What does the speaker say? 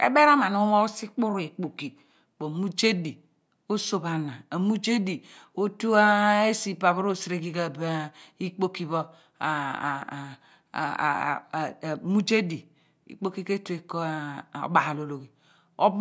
eberaan me ana umogh si kpuru ikpokui ku annyedi ojoph ana amuzedi otua esi phi pa ro sere ghi gha bo ikpoki pho amuzedi ikpoki ke tue eku obalologhi